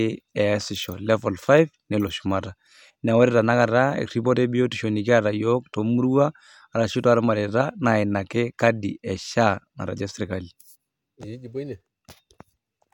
eesisho. Level five, nelo shumata. Na ore tanakata erripoto ebiotisho nikiata yiok tomuruan arashu tormareita, naa inake kadi e SHA natejo sirkali.